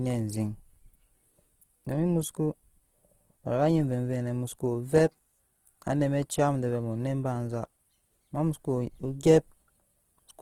aziŋ in mu suko kuma na voivoi nɛ musuko wo ovep anet zɛ ciya mu de vɛɛ mu we onet baiza ama musuku woo ogyɛp